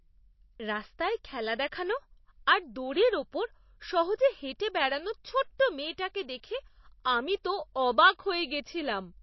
রাস্তায় খেলা দেখানো আর দড়ির ওপর সহজে হেঁটে বেড়ানো ছোট্ট মেয়েটাকে দেখে আমি তো অবাক হয়ে গেছিলাম!